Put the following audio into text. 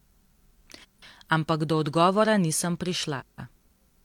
Ampak do odgovora nisem prišla.